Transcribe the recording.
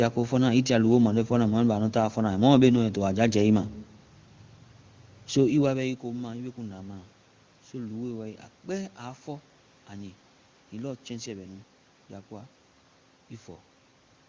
tia kɔ fɔna, ii tia luuwo maŋde fɔna. Mɔɛ nu bɛ anu ta fɔna. Mɔomɔ be nu ai to a jajɛ ii ma. ɔɔ ii wa bɛ ii ko mu ma, ii be kuŋda ma. So luuwoe wae a kpɛ, a fɔ, a nyii. Hiŋi lɔ chɛŋsiiɛ bɛ nu ya koa, ii fɔ.